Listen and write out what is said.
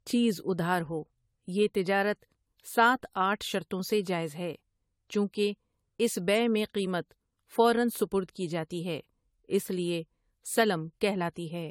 چیز ادھار ہو، یہ تجارت سات آٹھ شرطوں سے جائز ہے، چونکہ اس بیع میں قیمت فورًا سپرد کی جاتی ہے اس لیے سلم کہلاتی ہے۔